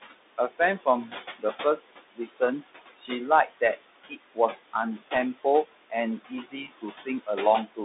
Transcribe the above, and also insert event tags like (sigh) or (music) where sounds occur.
a fan from the first listen she liked that it was (unintelligible) temple and easy to sing along